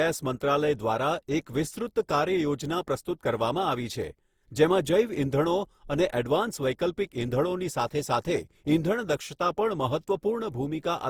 gas મંત્રાલયે એક વિસ્તૃત કાર્યયોજના પ્રસ્તુત કરવામાં આવી છે, જેમાં જૈવ ઇંધણો અને એડવાન્સ વૈકલ્પિક ઇંધણોની સાથે સાથે ઈંધણ દક્ષતા પણ મહત્ત્વપૂર્ણ ભૂમિકા